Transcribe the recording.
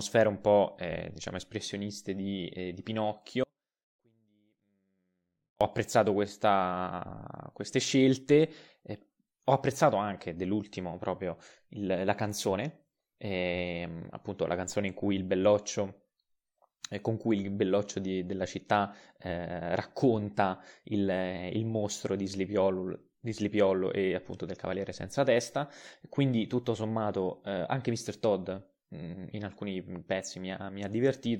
atmosfere un po' eh, diciamo espressioniste di, eh, di Pinocchio, ho apprezzato questa, queste scelte, eh, ho apprezzato anche dell'ultimo proprio il, la canzone, ehm, appunto la canzone in cui il belloccio eh, con cui il belloccio di, della città eh, racconta il, il, mostro di Sleepiolul di Sleepiollo e appunto del Cavaliere Senza Testa, quindi tutto sommato eh, anche Mr. Todd Mm, in alcuni pezzi mi ha, mi ha, divertito,